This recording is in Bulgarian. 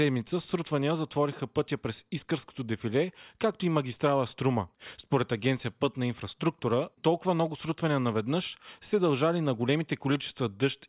седмица срутвания затвориха пътя през Искърското дефиле, както и магистрала Струма. Според агенция Пътна инфраструктура, толкова много срутвания наведнъж се дължали на големите количества дъжд